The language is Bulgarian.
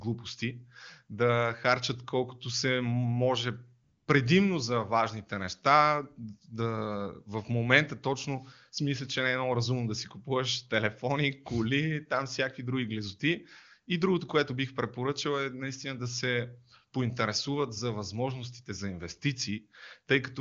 глупости, да харчат колкото се може предимно за важните неща. Да, в момента точно смисля, че не е много разумно да си купуваш телефони, коли, там всякакви други глезоти. И другото, което бих препоръчал е наистина да се поинтересуват за възможностите за инвестиции, тъй като